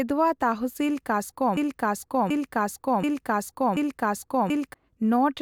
ᱥᱮᱸᱫᱷᱣᱟ ᱛᱟᱦᱥᱤᱞ ᱠᱟᱥᱠᱚᱢ ᱾ ᱱᱚᱴ